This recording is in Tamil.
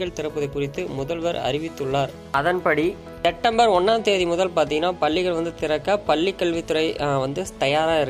திறப்பது குறித்து முதல்வர் அறிவித்துள்ளார் அதன்படி செப்டம்பர் ஒன்றாம் தேதி முதல் பார்த்தீங்கன்னா பள்ளிகள் வந்து திறக்க பள்ளி கல்வித்துறை வந்து தயாராக